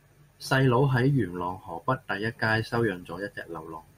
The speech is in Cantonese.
細佬喺元朗河北第一街收養左一隻流浪